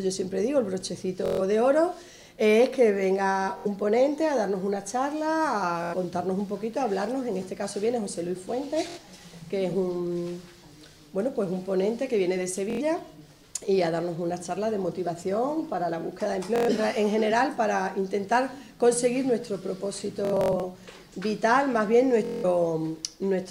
yo siempre digo, el brochecito de oro, es que venga un ponente a darnos una charla, contarnos un poquito, a hablarnos. En este caso viene José Luis Fuentes, que es un, bueno, pues un ponente que viene de Sevilla y a darnos una charla de motivación para la búsqueda de empleo, en, general para intentar conseguir nuestro propósito vital, más bien nuestro, nuestro